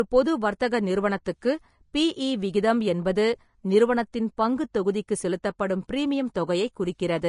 பொது வர்த்தக நிறுவனத்துக்கு, பிஈ விகிதம் என்பது நிறுவனத்தின் பங்குத் தொகுதிக்குச் செலுத்தப்படும் பிரீமியம் தொகையைக் குறிக்கிறது.